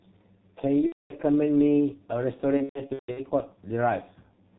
can you recommend me a restaurant near to Draycott Drive